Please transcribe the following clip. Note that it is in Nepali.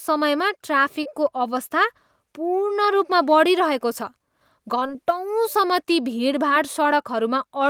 समयमा ट्राफिकको अवस्था पूर्ण रूपमा बडिरहेको छ। घन्टौँसम्म ती भिडभाड सडकहरूमा